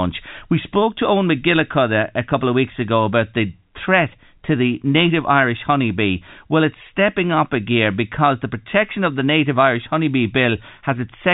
Lunch. We spoke to Owen McGillicuddy a couple of weeks ago about the threat to the native Irish honeybee. Well, it's stepping up a gear because the protection of the native Irish honeybee bill has its